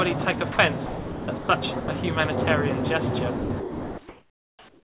take offence at such a humanitarian gesture?